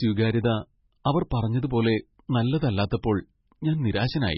ജനസ്വീകാര്യത അവർ പറഞ്ഞതുപോലെ നല്ലതല്ലാത്തപ്പോൾ ഞാൻ നിരാശനായി.